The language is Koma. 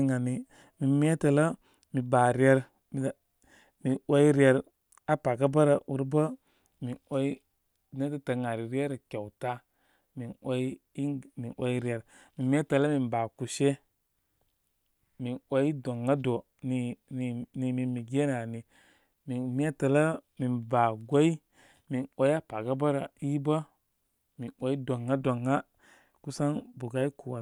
ən ani. Min metələ mi ba ryer rə, mi ‘way ryer aa paga ɓa rə. Urbə mi ‘way nétə tə ən ari ryə rə kyauta. Min ‘way in min ‘way ayer. Min metələ min ba kushe. Min ‘way doŋado. Nii nii nii min mi genə ani. Min metələ min ba gwoy, min ‘way aa paga bə rə i bə mi ‘way doŋa kusan bugay kome.